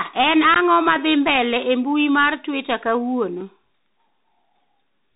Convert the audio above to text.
en ang'o madhi mbele e mbui mar twita kawuono